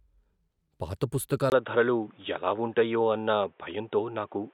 పాత పుస్తకాల ధరలు ఎలా ఉంటాయో అన్న భయంతో నాకు